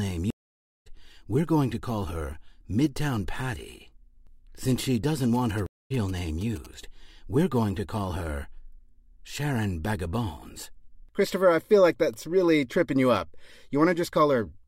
name we're going to call her Midtown Patty. Since she doesn't want her real name used, we're going to call her Sharon Bagabones. Christopher, I feel like that's really tripping you up. You want to just call her